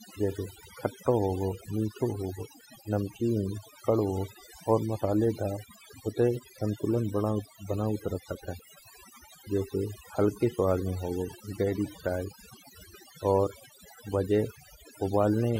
जैसे खट्टो हो गओ मीठो हो गओ नमकीन कड़ुवो और मसालेदार उते संतुलन बनावट राखत है। जैसे हल्के स्वाद में हो गओ गेरी फ्राई और बाजे उबालने